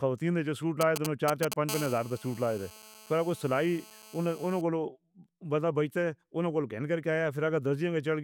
تن جو سوٹ لائے، دونوں پنج ہزار دے سوٹ لائے سن۔ فیر آپ کوں سلائی اوہناں نوں گول گھن کے آیا، فیر اگر درزی وچ چڑھ